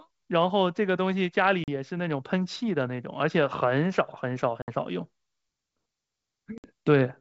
然后这个东西家里也是那种喷气的那种，而且很少很少很少用。对，